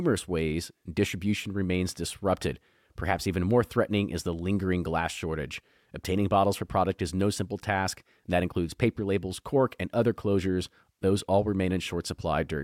numerous ways. Distribution remains disrupted. Perhaps even more threatening is the lingering glass shortage. Obtaining bottles for product is no simple task, and that includes paper labels, cork, and other closures. Those all remain in short supply during